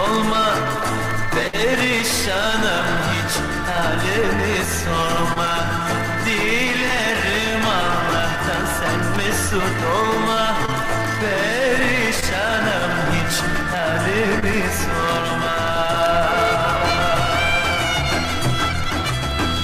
olma Perişanım hiç halini sorma